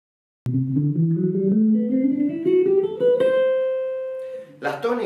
Las